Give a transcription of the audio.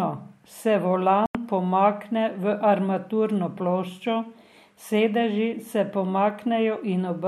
se volan pomakne v armaturno ploščo, sedeži se pomaknejo in